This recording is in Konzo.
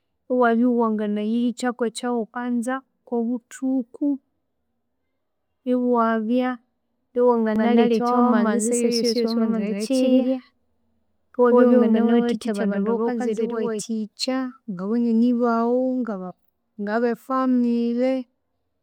iwabya wanginayihikya kwekyawukanza kobuthuku. Iwabya wanginalya ekyosikyosi kobuthuku wamanza erikyirya. Iwabya wanginawathikya abandu bawukanza eriwathikya ngabanyonyi bwu ngabefamily,